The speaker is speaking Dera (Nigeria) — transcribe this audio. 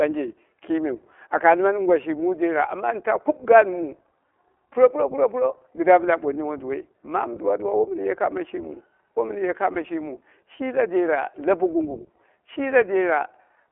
ɓanjeu kimi aka almai inga shi mu derai amma an taa kub gaan mu purepuro puropuro kɨdda bɨla ɓooni wonduwoi ɗuwa ɗuwa wo mɨn ye kamo shimiu, shi na dera ni bogonggo, shi na dera